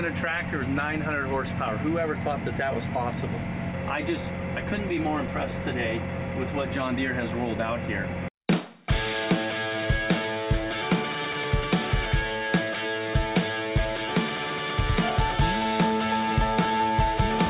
a tractor with 900 horsepower. Whoever thought that that was possible? I just, I couldn't be more impressed today with what John Deere has rolled out here.